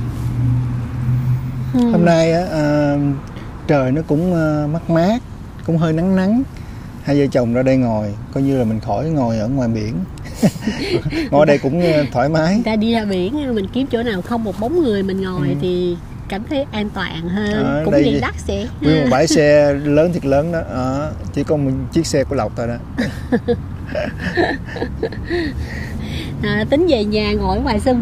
ừ. hôm nay uh, trời nó cũng uh, mát mát cũng hơi nắng nắng hai vợ chồng ra đây ngồi coi như là mình khỏi ngồi ở ngoài biển ngồi đây cũng ờ, thoải mái ta đi ra biển mình kiếm chỗ nào không một bóng người mình ngồi ừ. thì cảm thấy an toàn hơn à, cũng vì đắt xe nguyên một ừ. bãi xe lớn thiệt lớn đó à, chỉ có một chiếc xe của lộc thôi đó à, tính về nhà ngồi ngoài sân